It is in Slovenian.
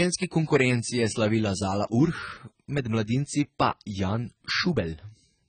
ženski konkurenci je slavila Zala Urh, med mladinci pa Jan Šubelj.